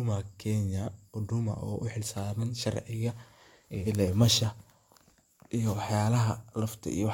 kenya huduma o u xilsaran sharciga laghela mesha iyo waxyalaha lafta o